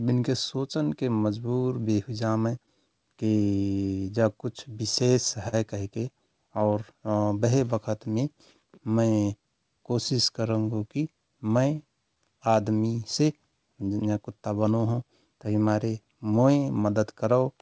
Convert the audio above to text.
विनके सोचनके मजबुर बे हुईजामय कि जा कुछ विशेस हय कहिके । और बहे बखतमे मय कोसिस करङगो कि मय आदमिसे कुत्ता बनो हओं तहिमारे मोय मद्दत करओ